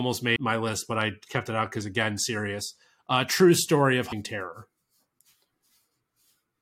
almost made my list, but I kept it out because again, serious. Uh, true story of hunting terror.